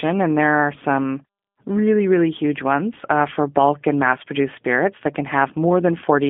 and there are some really, really huge ones uh, for bulk and mass produced spirits that can have more than 40